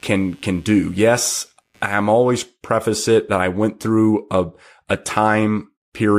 can, can do. Yes, I'm always preface it that I went through a, a time period